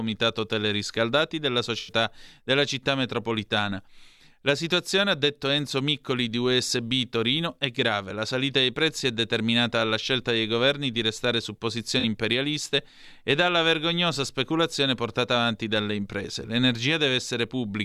Comitato Teleriscaldati della Società della Città Metropolitana. La situazione, ha detto Enzo Miccoli di USB Torino, è grave. La salita dei prezzi è determinata dalla scelta dei governi di restare su posizioni imperialiste e dalla vergognosa speculazione portata avanti dalle imprese. L'energia deve essere pubblica,